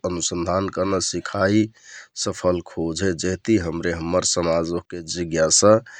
अनुसन्धान करना । सिखाइ सफल खोज हे जेहति हमरे हम्मर समाज ओहके जिज्ञाशा